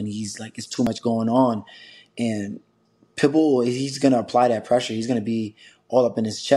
he's like it's too much going on, and Pitbull he's gonna apply that pressure. He's gonna be all up in his